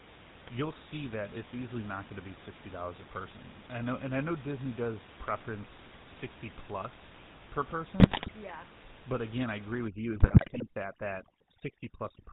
you'll see that it's easily not going to be sixty dollars a person. I know, and I know Disney does preference sixty plus per person. Yeah. But again, I agree with you. Is that I think that that sixty plus a